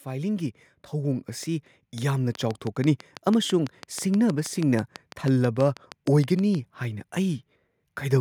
ꯐꯥꯏꯂꯤꯡꯒꯤ ꯊꯧꯑꯣꯡ ꯑꯁꯤ ꯌꯥꯝꯅ ꯆꯥꯎꯊꯣꯛꯀꯅꯤ ꯑꯃꯁꯨꯡ ꯁꯤꯡꯅꯕꯁꯤꯡꯅ ꯊꯜꯂꯕ ꯑꯣꯏꯒꯅꯤ ꯍꯥꯏꯅ ꯑꯩ